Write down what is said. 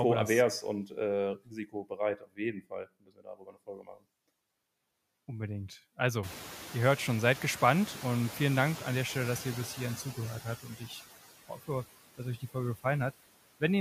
avers und äh, risikobereit, auf jeden Fall müssen wir darüber eine Folge machen. Unbedingt. Also, ihr hört schon, seid gespannt und vielen Dank an der Stelle, dass ihr bis hierhin zugehört habt und ich hoffe, dass euch die Folge gefallen hat. Wenn dem